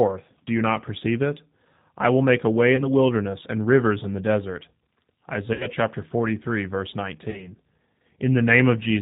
forth. Do you not perceive it? I will make a way in wilderness and rivers in the desert. Isaiah chapter 43, verse 19. In the name of